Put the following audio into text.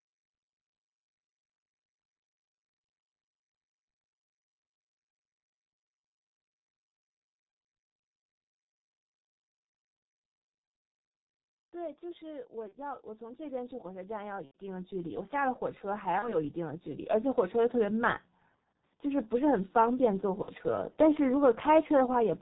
对，就是我要我从这边去火车站要一定的距离，我下了火车还要有一定的距离，而且火车又特别慢，就是不是很方便坐火车。但是如果开车的话也